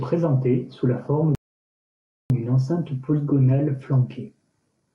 présentait sous la forme d'une enceinte polygonale flanquée.